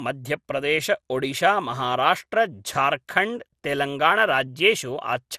मध्यप्रदेशओडिशामहाराष्ट्रझार्खण्ड् तेलङ्गाणाराज्येषु